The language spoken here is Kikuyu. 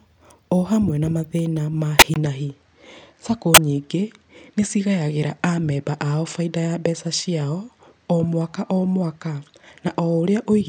o hamwe na mathĩna ma hi na hi. SACCO nyingĩ nĩ cigayagĩra amemba aao baita ya mbeca ciao o mwaka o mwaka. Na o ũrĩa